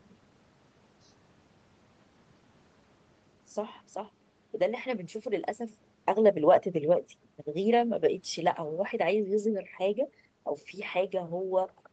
صح صح وده اللي احنا بنشوفه للأسف أغلب الوقت دلوقتي الغيرة ما بقتش لا هو واحد عايز يظهر حاجة أو في حاجة هو